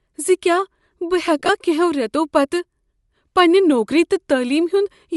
ز کیٛاہ بہٕ ہیکا کٮ۪نٛہو رٮ۪تو پتہٕ پننہ نوکری تہٕ تعلیم ہنٛد